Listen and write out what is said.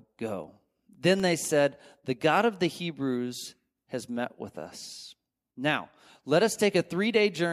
go. Then they said, The God of the Hebrews has met with us. Now, let us take a three day journey